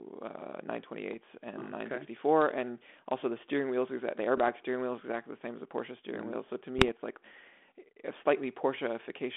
uh, 928s and mm, okay. 964, and also the steering wheels, the airbag steering wheel is exactly the same as the Porsche steering mm-hmm. wheel. So to me, it's like a slightly Porscheification